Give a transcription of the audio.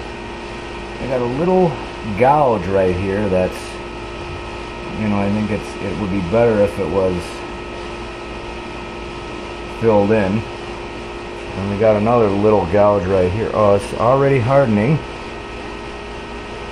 I got a little gouge right here that's you know I think it's it would be better if it was filled in and we got another little gouge right here oh it's already hardening